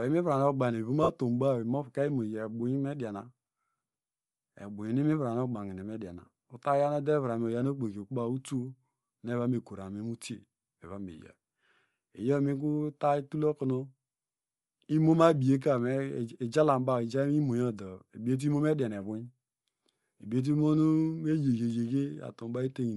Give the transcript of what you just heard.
imivram nu ogbagine ivom atombaw imovuka imo ebuiny nu me diana dọ eyan imivrame eburny nu imivram evu mediana uta aye nu ude ivranyo uyaw nu okpoki ukubaw utwọ nu evomekorarin mu utie nu evomeya iyo ikur mital tul okuru imo mabiyeka me ijalam baw ija mu iruri imoyo dọ ubiete imo mu edianebuny, ubiete imo nu meyekeye